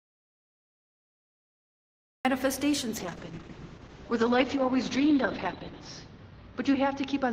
manifestations happen, where the life you always dreamed of happens. But you have to keep on